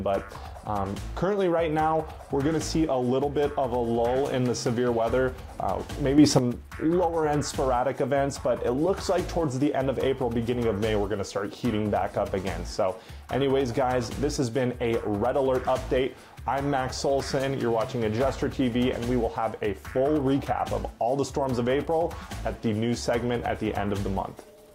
But um, currently right now, we're gonna see a little bit of a lull in the severe weather, uh, maybe some lower end sporadic events, but it looks like towards the end of April, beginning of May, we're gonna start heating back up again. So anyways, guys, this has been a red alert update. I'm Max Olson, you're watching Adjuster TV, and we will have a full recap of all the storms of April at the news segment at the end of the month.